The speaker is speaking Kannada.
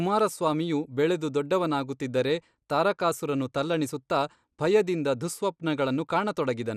ಕುಮಾರ ಸ್ವಾಮಿಯು ಬೆಳೆದು ದೊಡ್ಡವನಾಗುತ್ತಿದ್ದರೆ ತಾರಕಾಸುರನು ತಲ್ಲಣಿಸುತ್ತಾ ಭಯದಿಂದ ದುಃಸ್ವಪ್ನಗಳನ್ನು ಕಾಣತೊಡಗಿದನು